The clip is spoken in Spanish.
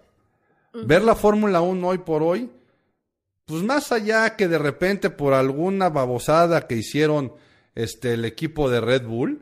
Ver la Fórmula 1 hoy por hoy pues más allá que de repente por alguna babosada que hicieron este, el equipo de Red Bull,